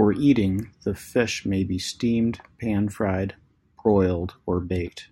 eating, the fish may be steamed, pan-fried, broiled, or baked.